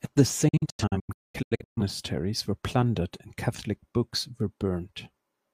At the same time, Catholic monasteries were plundered and Catholic books were burnt.